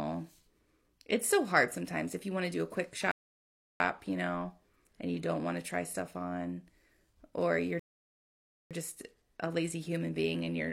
It's so hard sometimes if you want to do a quick shop, you know, and you don't want to try stuff on, or you're just a lazy human being and you're